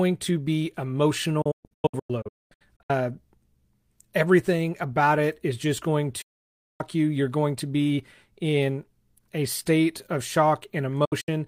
to be emotional overload. Uh, everything about it is just going to you. You're going to be in a state of shock and emotion,